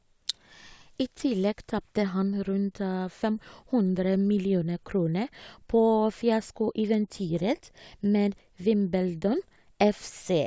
I tillegg tapte han rundt 5 00 millioner kroner på fiaskoeventyret med Wimbledon FC.